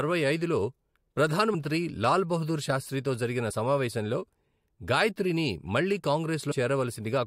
అరవై ఐదులో, ప్రధానమంత్రి లాల్ బహదూర్ శాస్త్రితో జరిగిన సమావేశంలో, గాయత్రిని మళ్లీ కాంగ్రెస్లో చేరవలసిందిగా